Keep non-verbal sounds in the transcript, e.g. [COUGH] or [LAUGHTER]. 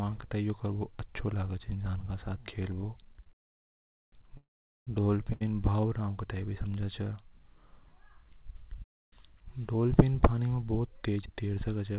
उन्हें अच्छों लगे इंसान के साथ खेलबो। [NOISE] डॉल्फ़िन भावनाओं को भी समझे छ डॉल्फिन पानी में भूत तेज तेर सके से